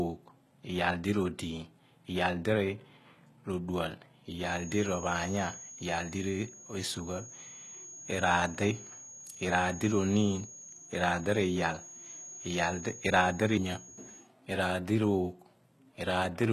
orgh iyal dir odiiny iyal di re sugha iraar di oph iyal di iyal di iyal di r'inya iyal di r oogh iyal di r